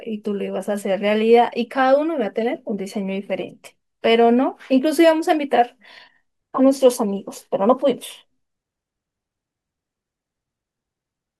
y tú lo ibas a hacer realidad y cada uno iba a tener un diseño diferente. Pero no, incluso íbamos a invitar a nuestros amigos, pero no pudimos.